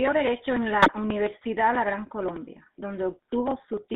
Derecho en la Universidad La Gran Colombia, donde obtuvo su